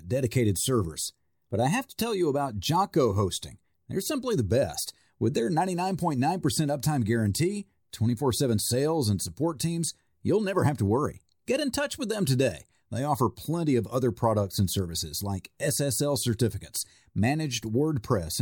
dedicated servers. But I have to tell you about Jocko Hosting. They're simply the best. With their 99.9% uptime guarantee, 24 7 sales, and support teams, you'll never have to worry. Get in touch with them today. They offer plenty of other products and services like SSL certificates, managed WordPress,